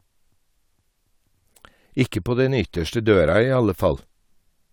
Ikke på den ytterste døra i alle fall.